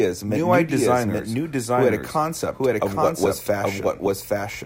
New ideas meant new designers who had a concept of what was fashion.